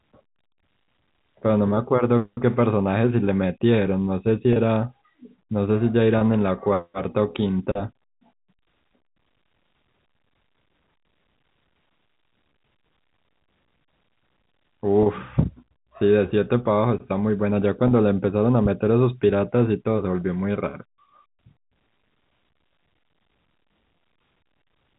Pero no me acuerdo qué personajes si le metieron. No sé si era, no sé si ya irán en la cuarta o quinta. Uf, sí, de 7 para abajo está muy buena. Ya cuando le empezaron a meter esos piratas y todo se volvió muy raro.